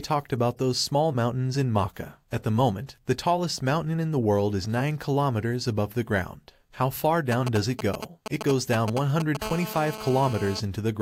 talked about those small mountains in Makkah. At the moment, the tallest mountain in the world is 9 kilometers above the ground. How far down does it go? It goes down 125 kilometers into the